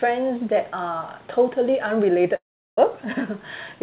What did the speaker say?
friends that are totally unrelated work